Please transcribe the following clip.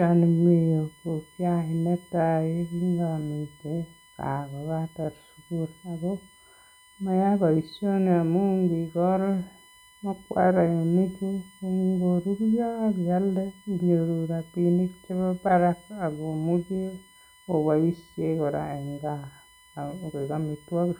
mi yu ko kiiayai neta kinomiten gaa kogatar sugul. Ago maya boisioni amun ingi mbarenichu ak ngoruryo ak ialde inyoru rabinik chebo barak agomuchi oboishen kora en gaa koik amitwogik.